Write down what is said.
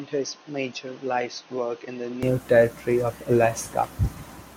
his major life's work in the new territory of Alaska.